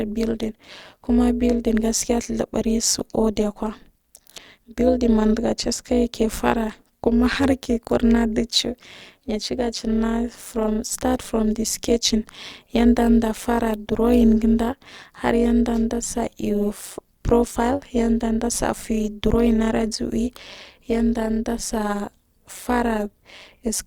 hubuilding kuma building gaskiya adhuzubuyu su udi bbuiding majasijayu kefara kumehar ke kunna ɗuchur yacigacin nial from start from cachine yanda ɗa desaiw profil yanɗa ɗesafuyiɗu royin uzu ui yanɗa ɗa ɗesai fara